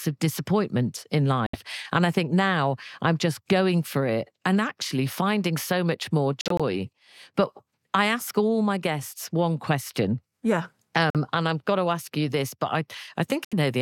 of disappointment in life. And I think now I'm just going for it and actually finding so much more joy. But I ask all my guests one question. Yeah. Um, and I've got to ask you this, but I, I think know the